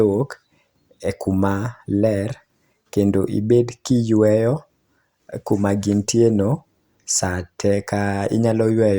dhok e kuma ler, kendo ibet kiyweyo kuma gintie no sa te. Ka inyalo yweyo